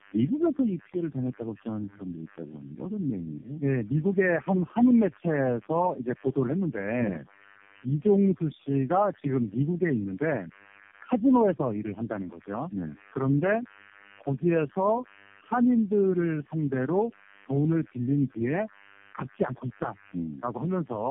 미국에서 이 피해를 당했다고 주장하는 사람들이 있다고 하는데 어떤 내용이에요? 예, 네, 미국의 한 한인 매체에서 이제 보도를 했는데 네. 이종수 씨가 지금 미국에 있는데 카지노에서 일을 한다는 거죠. 네. 그런데 거기에서 한인들을 상대로 돈을 빌린 뒤에 갚지 않고 있다라고 음. 하면서